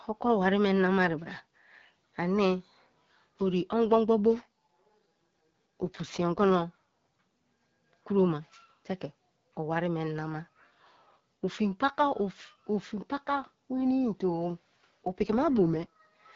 o ke owari me nama i bra ani ori ongo-go bo opu sin ongono kuroma te ke owari me nama o fin paka wenii te opikina bome